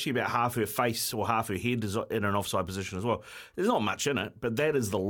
about half her face or half her head is in an offside position as well. There's not much in it, but that is the